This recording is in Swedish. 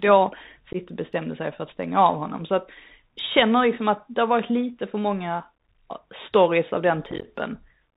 då City bestämde sig för att stänga av honom. Så att känner liksom att det har varit lite för många stories av den typen,